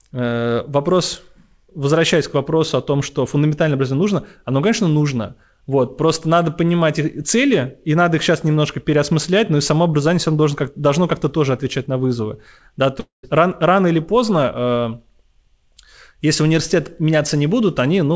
э, вопрос, возвращаясь к вопросу о том, что фундаментальное образование нужно, оно, конечно, нужно. Вот, просто надо понимать их цели, и надо их сейчас немножко переосмыслять, но и само образование все должно, как, должно как-то тоже отвечать на вызовы. Да, то ран, рано или поздно, э, если университет меняться не будут, они,